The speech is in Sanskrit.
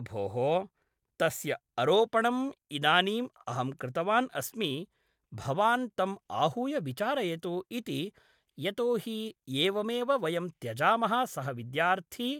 भोः तस्य अरोपणम् इदानीं अहं कृतवान् अस्मि भवान् तम् आहूय विचारयतु इति यतोहि एवमेव वयं त्यजामः सः विद्यार्थी